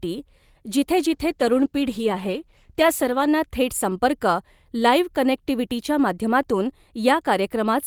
जिथे जिथे तरुण पिढी आहे त्या सर्वांना थेट संपर्क, लाइव्ह कनेक्टीव्हीटीच्या माध्यमातून या कार्यक्रमात